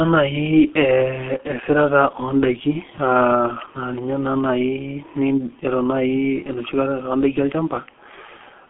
nai esirata ondakini na ninye nai enoshikata tondakin olchamba